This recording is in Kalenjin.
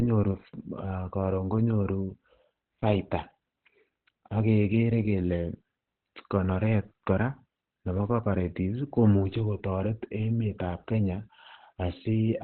konyoru koron konyoru baita ak kekere kelee konoret kora nebo cooperatives komuche kotoret emetab Kenya